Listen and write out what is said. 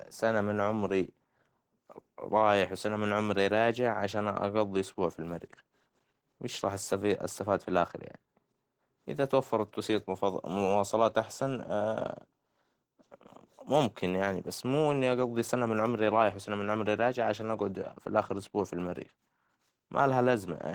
سنة من عمري, رايح وسنة من عمري راجع, عشان أقظي اسبوع في المريخ, مش راح است- استفاد في الآخر يعني, إذا توفرت وسيلة مواف- مواصلات أحسن ممكن يعني, بس مو إني أقظي سنة من عمري رايح, وسنة من عمري راجع عشان أقعد في الآخر أسبوع في المريخ, ما لها لازمة,